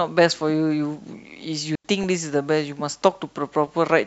not best for you you is you think this is the best you must talk to the proper right